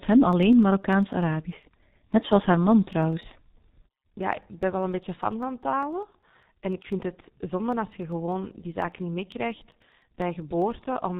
hem alleen Marokkaans-Arabisch. Net zoals haar man trouwens. Ja, ik ben wel een beetje fan van talen. En ik vind het zonde als je gewoon die zaak niet meekrijgt bij geboorte,